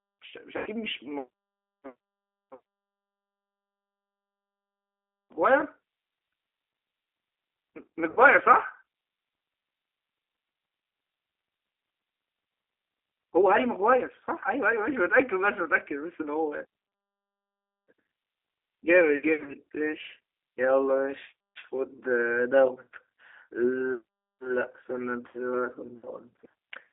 مش مش اكيد مش م- ماجواير ماجواير صح هو هاري ماجواير صح ايوه ايوه ماشي بتاكد بس بتاكد بس ان هو جامد جامد ماشي يلا ماشي خد آه، دوت ال- لا استنى انت خد دوت.